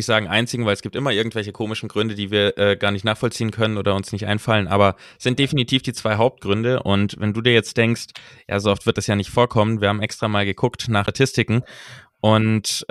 sagen einzigen, weil es gibt immer irgendwelche komischen Gründe, die wir äh, gar nicht nachvollziehen können oder uns nicht einfallen, aber es sind definitiv die zwei Hauptgründe. Und wenn du dir jetzt denkst, ja, so oft wird das ja nicht vorkommen, wir haben extra mal geguckt nach Statistiken und